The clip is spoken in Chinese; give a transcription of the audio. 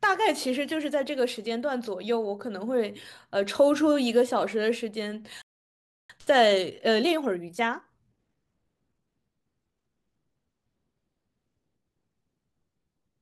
大概其实就是在这个时间段左右，我可能会呃抽出一个小时的时间，再呃练一会儿瑜伽。